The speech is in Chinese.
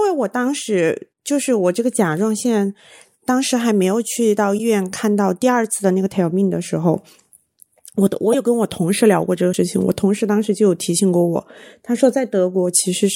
为我当时就是我这个甲状腺，当时还没有去到医院看到第二次的那个 t me 的时候，我我有跟我同事聊过这个事情，我同事当时就有提醒过我，他说在德国其实